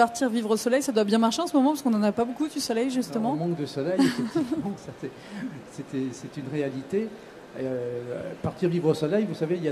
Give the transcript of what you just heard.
partir vivre au soleil, ça doit bien marcher en ce moment parce qu'on n'en a pas beaucoup du soleil justement. manque de soleil, effectivement, c'est une réalité. Euh, partir vivre au soleil, vous savez, il y a,